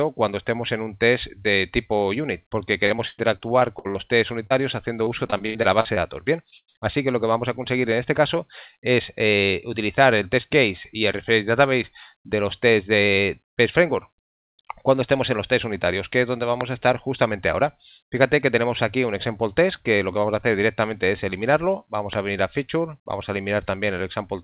cuando estemos en un test de tipo unit, porque queremos interactuar con los tests unitarios haciendo uso también de la base de datos. Bien, así que lo que vamos a conseguir en este caso es eh, utilizar el test case y el refresh database de los tests de Test Framework cuando estemos en los test unitarios, que es donde vamos a estar justamente ahora. Fíjate que tenemos aquí un example test, que lo que vamos a hacer directamente es eliminarlo. Vamos a venir a feature, vamos a eliminar también el example